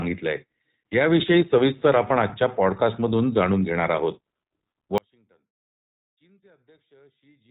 सांगितलंय याविषयी सविस्तर आपण आजच्या पॉडकास्टमधून जाणून घेणार आहोत